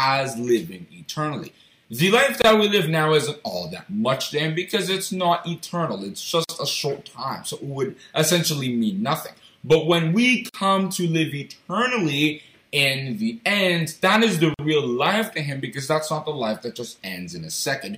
as living eternally. The life that we live now isn't all that much then because it's not eternal. It's just a short time. So it would essentially mean nothing. But when we come to live eternally in the end, that is the real life to him because that's not the life that just ends in a second